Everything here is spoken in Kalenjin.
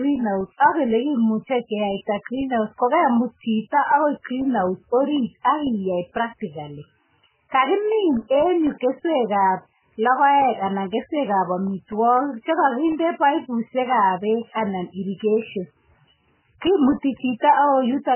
greenhouse ak ole kemuchi keyaita greenhouse ko kemut chito ako [csgreenhous e orit ak iyai practically, kakimin eng yu keswek kab logoek anan keswekab omitwogik che kakinde pipishekab beek anan irrigation kimuti chito agoi yuton